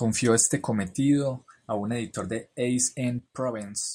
Confió este cometido a un editor de Aix-en-Provence,